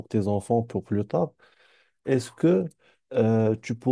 tes enfants pour plus tard. Est-ce que euh, tu